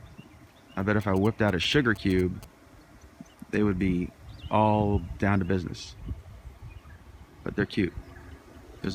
I bet if I whipped out a sugar cube, they would be all down to business. But they're cute. There's